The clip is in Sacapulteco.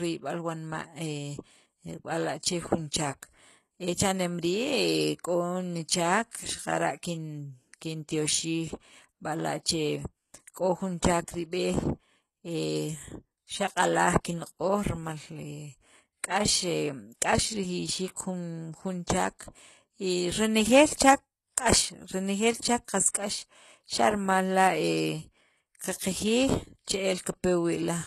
riyb'al wanma' he b'ala' che jun chaak, e cha'neem rii' he k'o nichaak xaqara' kintyoxij b'ala' che k'o jun chaak rib'e, xa' q'alaj kinloq'oj rimal he k'ax he k'ax rijiyxiik jun jun chaak, renejeel chaak k'ax, renejeel qas k'ax xa' rimal la' he qaqjiyj che'el kipe wii' laj